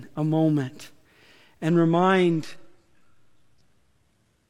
a moment and remind